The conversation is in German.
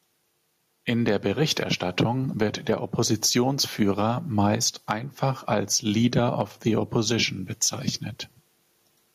In der Berichterstattung wird der Oppositionsführer meist einfach als "Leader of the Opposition" bezeichnet.